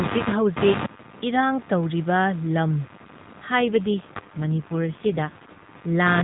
ꯍꯧꯖꯤꯛ ꯍꯣꯖꯤꯛ ꯏꯔꯥꯡ ꯇꯧꯔꯤꯕ ꯂꯝ ꯍꯥꯏꯕꯗꯤ ꯃꯅꯤꯄꯨꯔ ꯑꯁꯤꯗ ꯂꯥꯟꯅ